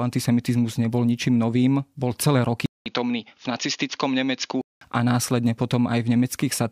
antisemitizmus nebol ničím novým, bol celé roky prítomný v nacistickom Nemecku a následne potom aj v nemeckých